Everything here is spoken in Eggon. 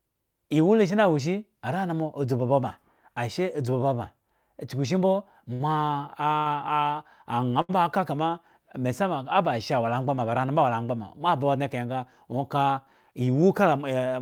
iwu lo shine wo ishi? Aranomo adzu ba obabaŋ. ashe adzu ba obadaŋ chukushimbo moa ah a aŋha mbo ka kama mesama oba ashe wola amgbama ba aranomombo wola amgba ma, moa ba odŋe kahe nga ŋwo ka iwu ka a